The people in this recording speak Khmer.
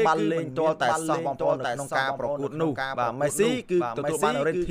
េគឺមិនមានបាល់លេងទាល់តែសោះបងប្អូននៅក្នុងការប្រកួតនោះបាទ Messi គឺ